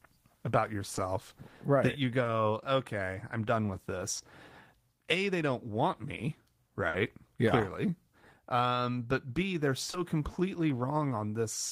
about yourself right. that you go, okay, I'm done with this. A, they don't want me, right? Yeah. Clearly. Um, but B, they're so completely wrong on this